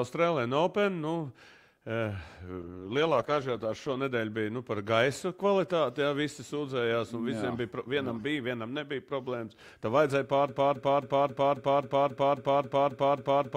Austrālijas Open. Nu, Eh, lielākā ažiotāža šonadēļ bija nu, par gaisa kvalitāti. Jā, visi sūdzējās, un visiem jā. bija, vienam jā. bija, vienam nebija problēmas. Tā vajadzēja pārtraukt,